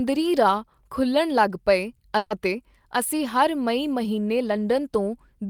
ਸਮੁੰਦਰੀ ਰਾਹ ਖੁੱਲ੍ਹਣ ਲਗ ਪਏ, ਅਤੇ ਅਸੀਂ ਮਈ ਮਹੀਨੇ ਲੰਡਨ ਤੋਂ